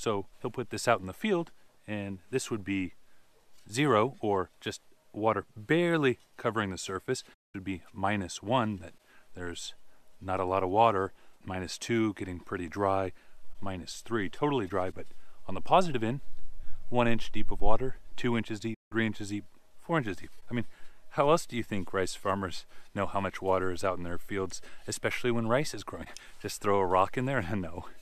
So he'll put this out in the field and this would be zero or just water barely covering the surface. would be minus one that there's not a lot of water, minus two getting pretty dry, minus three totally dry, but on the positive end, one inch deep of water, two inches deep, three inches deep, four inches deep. I mean, how else do you think rice farmers know how much water is out in their fields, especially when rice is growing? Just throw a rock in there? and no.